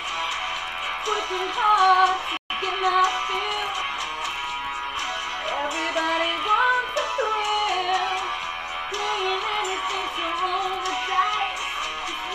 working hard to get my fill. Everybody wants a thrill, playing anything to roll the dice. Just